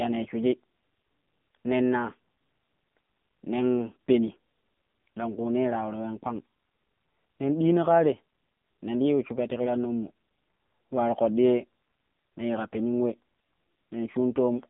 neu shuiji, nenna nen peni longkuunee ta yoore uleen kpang nen ɗina kaa te nen ti yiu shubet ti kiran nommu ule ular ƙoɗɗi ye ne yika penin ule nen shuun toom